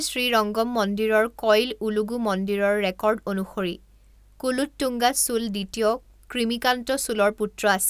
শ্ৰীৰঙ্গম মন্দিৰৰ কইল ওলুগু মন্দিৰৰ ৰেকৰ্ড অনুসৰি কুলোট্টুঙ্গা চোল দ্বিতীয় কৃমিকান্ত চোলৰ পুত্ৰ